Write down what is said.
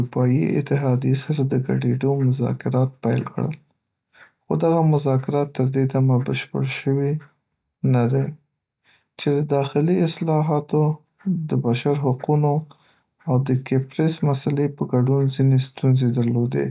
اروپایي اتحادیې سره د ګډېدو مذاکرات پیل کړل، خو دغه مذاکرات تر دې دمه بشپړ شوي نه دی، چې د داخلي اصلاحاتو، د بشر حقونو او د کیپریس مسئلې په ګډون ځینې ستونزې درلودې.